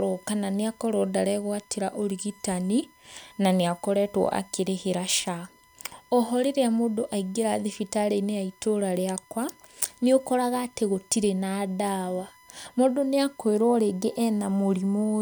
kana nĩ akorwo ndaregwatĩra ũrigitani na nĩ akoretwo akĩrĩhĩra SHA. Oho rĩrĩa mũndũ aingĩra thibitarĩ-inĩ ya itũra riakwa, nĩũkoraga atĩ gũtirĩ na ndawa, mũndũ nĩ akwĩrwo rĩngĩ ena mũrimũ